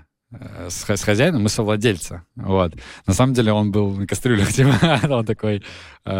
Э, с, с хозяином и совладельца. Вот. На самом деле он был на кастрюлях, типа, он такой,